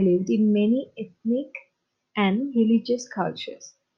valued in many ethnic and religious cultures.